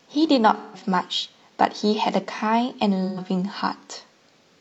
he did not much but he had a kind and loving heart